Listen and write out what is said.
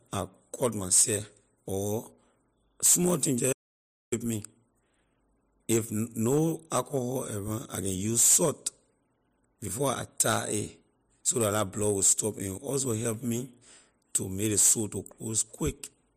I cut my seh or small thing jeh me if no alcohol around I can use salt before I tie a so la la blood will stop and also help me to make ley sore to close quick